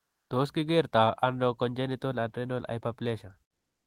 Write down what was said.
Tos' kikerto nano congenital adrenal hyperplasia?